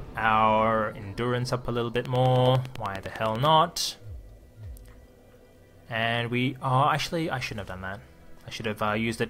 our endurance up a little bit more. Why the hell not? And we are... Actually, I shouldn't have done that. I should have uh, used it